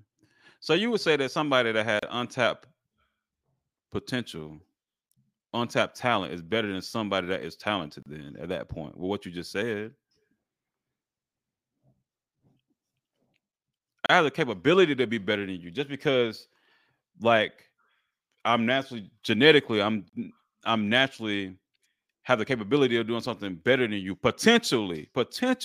So you would say that somebody that had untapped potential, untapped talent is better than somebody that is talented then at that point. Well, what you just said. I have the capability to be better than you just because like I'm naturally genetically I'm I'm naturally have the capability of doing something better than you potentially potentially